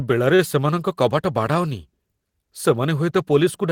ବେଳାରେ ସେମାନଙ୍କ କବାଟ ବାଡ଼ାଅନି । ସେମାନେ ହୁଏତ ପୋଲିସ୍‌କୁ